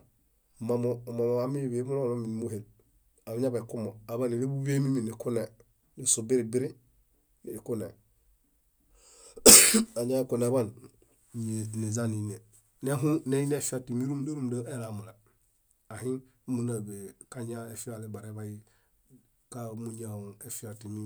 mamo amiḃémo noɭumi nímukel, añaḃaikumo aḃanileḃuḃé míi nikune nisũ bĩri bĩri nikune. Añaekune aḃan, niźaniné nehũ neiefia tirumunda rumunda elamule. Ahiŋ mónaḃe kañaefia bareḃay káḃemuḃaḃule.